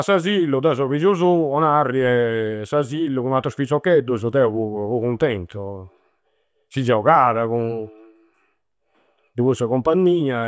a s'assillu, deu seu figgu sou po narri e s'asillu, cu attrus picciocccheddusu, deu fu. Fui cuntenutu. SI giogada cu dui fu sa compagnia